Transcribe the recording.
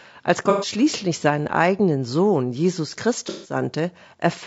Als Gott schließlich seinen eigenen Sohn Jesus Christus sandte, erfüllte